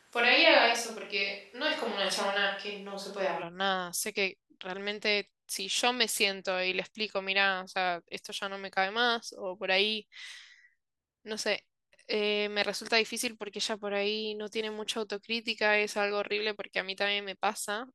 por ahí haga eso, porque no es como una chabona que no se puede hablar nada. Sé que realmente si yo me siento y le explico, mira, o sea, esto ya no me cabe más, o por ahí, no sé, eh, me resulta difícil porque ella por ahí no tiene mucha autocrítica, es algo horrible porque a mí también me pasa